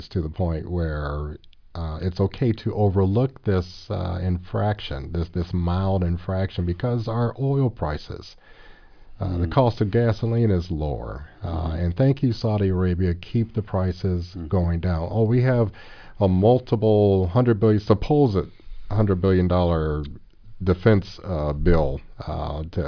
to the point where uh, it's okay to overlook this uh, infraction, this this mild infraction, because our oil prices, mm-hmm. the mm. cost of gasoline is lower, uh, mm-hmm. and thank you Saudi Arabia, keep the prices mm-hmm. going down. Oh, we have a multiple hundred billion supposed hundred billion dollar defense uh, bill to,